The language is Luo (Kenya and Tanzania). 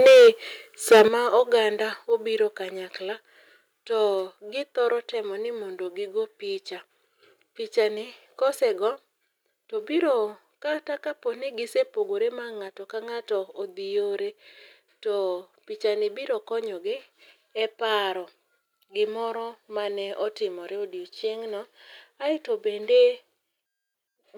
ni sama oganda obiro kanyakala, to githoro temo ni mondo gigo picha. To pichani, kosego, to biro kata ka poni gisepogore ma ng'ato ka ng'ato odhi yore, to pichani biro konyogi e paro gimoro mane otimore odiochieng'no. Aito bende ,